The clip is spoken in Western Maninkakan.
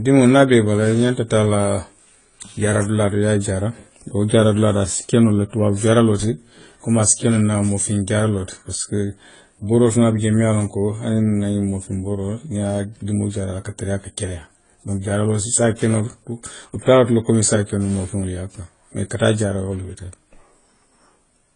dimiŋo niŋ a be i bala, i ňanta taa la jaarali dulaa to i ye a jaara. Wo jaarali dulaa to. a si ke noo le tubaabu jaararoo ti komiŋ a se ke noo nna moofiŋ jaararoo ti, parisiko, booroolu fanaŋ bi jee, hani nna ňiŋ moofiŋ booroolu niŋ i ye dimiŋo jaara a la, a ka tariyaa ka kereyaa. Donku jaararoo i se a ke noo opitaaloo to le komiŋ i se a ke noo moofiŋolu yaa kuwa, mee ka taa a jaara, wo le beteyaata